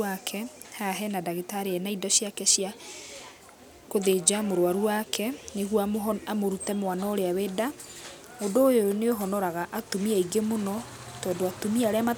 wake. Haha hena ndagĩtarĩ ena indo ciake cia gũthĩnja mũrwaru wake, nĩguo amũrute mwana ũrĩa wĩnda. Ũndũ ũyũ nĩ ũhonoraga atumia aingĩ mũno, tondũ atumia arĩa